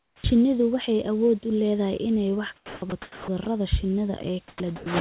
Shinnidu waxay awood u leedahay inay wax qabato cudurrada shinnida ee kala duwan.